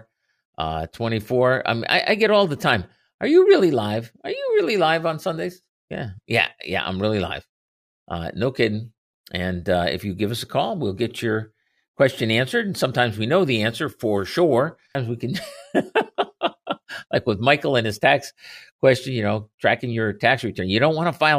uh, 24 um, I, I get all the time are you really live are you really live on sundays yeah yeah yeah i'm really live uh, no kidding. And uh, if you give us a call, we'll get your question answered. And sometimes we know the answer for sure. Sometimes we can, like with Michael and his tax question, you know, tracking your tax return. You don't want to file